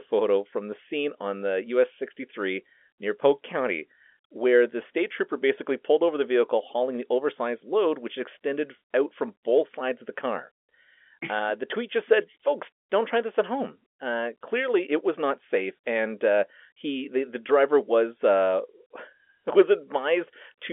photo from the scene on the US 63 near Polk County, where the state trooper basically pulled over the vehicle hauling the oversized load, which extended out from both sides of the car. Uh, the tweet just said, "Folks, don't try this at home." Uh, clearly, it was not safe, and uh, he the, the driver was uh, was advised to